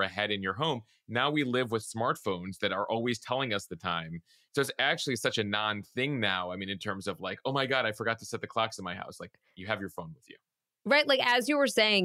ahead in your home. Now we live with smartphones that are always telling us the time. So it's actually such a non thing now. I mean, in terms of like, oh my God, I forgot to set the clocks in my house. Like you have your phone with you. Right. Like, as you were saying,